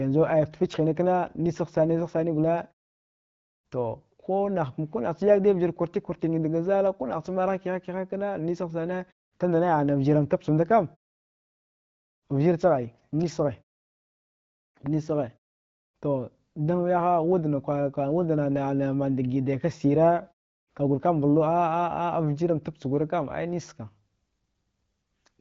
yanzu aya ftafich hina kna nischag sani zagh sani gole tokunahcha yagdai vgirr kwarti kwartin dgazala kunahcha malha kihakihana nischagh sane tunda nai a vgirramtab chamdakam vgirchagh ai nischaghe, nischaghe to dan wiyaha wudna gidaikassira kagurka baldu vjirr mtabchgurkam ai nischka,